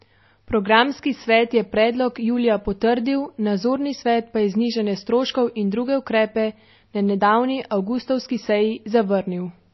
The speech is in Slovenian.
Programski svet je predlog julija potrdil, nadzorni svet pa je znižanje stroškov in druge ukrepe na nedavni, avgustovski seji zavrnil.